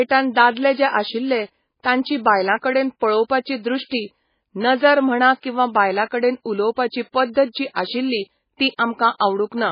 दादले जे आशिल्ले, तांची बायलां कडेन पळोवपाची दृश्टी, नजर म्हणा किंवा बायलां कडेन उलोवपाची पद्दत जी आशिल्ली ती आमकां आवडूंक ना.